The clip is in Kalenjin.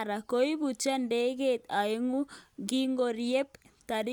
Mara: Koibutyo ndegeinik aengu kingorieb taritik